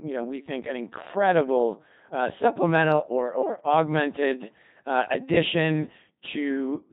you know, we think an incredible uh, supplemental or or augmented uh, addition to